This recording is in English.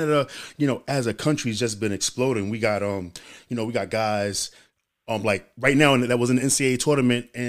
you know, as a country, has just been exploding. We got, um, you know, we got guys, um, like right now, and that was an NCAA tournament, and